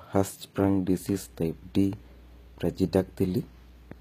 Hirschsprung disease type d brachydactyly?